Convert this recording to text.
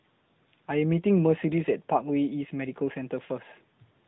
I Am meeting Mercedes At Parkway East Medical Centre First